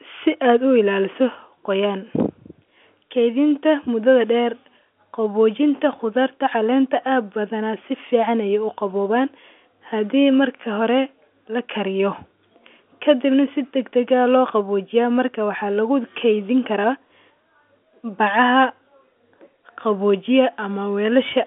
si aad u ilaliso qoyaan. Keedinta mudadha deer, qabojinta qudharta caleenta ah badhana sificaan ay u qabobaan. Hadii marka hore lakariyo kadib na si dagdag ah loo gawojiya marka waxa lagukrdhini karaa bacaha qaboojiyaha ama weelasha